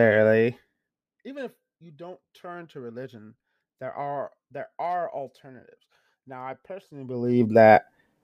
necessarily even if you don't turn to religion there are there are alternatives now, I personally believe that